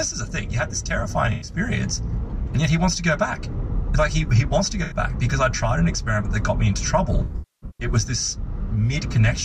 this is the thing, you had this terrifying experience, and yet he wants to go back. It's like he, he wants to go back because I tried an experiment that got me into trouble. It was this mid connection